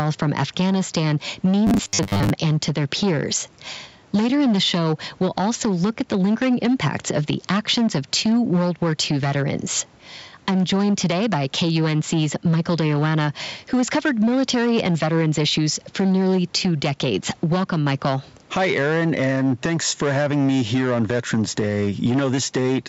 from Afghanistan means to them and to their peers. Later in the show, we'll also look at the lingering impacts of the actions of two World War II veterans. I'm joined today by KUNC's Michael de Yoanna, who has covered military and veterans issues for nearly two decades. Welcome, Michael. Hi, Erin, and thanks for having me here on Veterans Day. You know, this date,